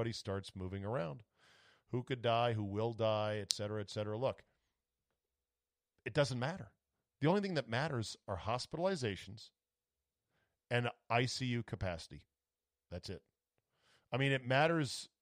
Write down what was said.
starts moving around. Who could die, who will die, et cetera, et cetera. Look, it doesn't matter. The only thing that matters are hospitalizations and ICU capacity. That's it. I mean, it matters